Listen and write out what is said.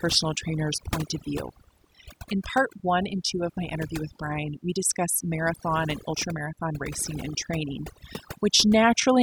personal trainer's point of view. In part one and two of my interview with Brian, we discuss marathon and ultramarathon racing and training, which naturally